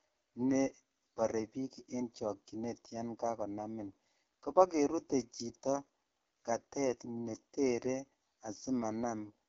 neborebiik en chokchinet yon kakonamin. Kobokerute chito katet ne tere asimanam